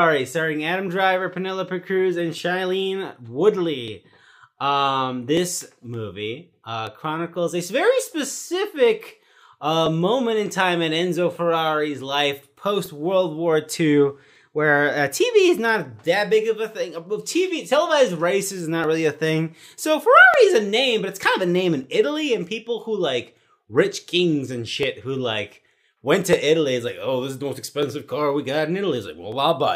starring Adam Driver, Penelope Cruz, and Shailene Woodley. Um, this movie uh, chronicles a very specific uh, moment in time in Enzo Ferrari's life post World War II, where uh, TV is not that big of a thing. Uh, TV televised races is not really a thing. So Ferrari is a name, but it's kind of a name in Italy, and people who like rich kings and shit who like went to Italy. It's like, oh, this is the most expensive car we got in Italy. It's like, well, I'll buy